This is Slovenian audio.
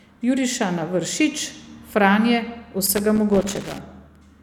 Juriša na Vršič, Franje, vsega mogočega.